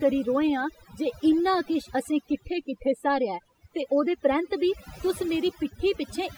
करी रोहें आं जे इन्ना किश असें किट्ठे किट्ठे स्हारेआ ऐ ते ओह्दे परैंत बी तुस मेरी पिट्ठी पिच्छें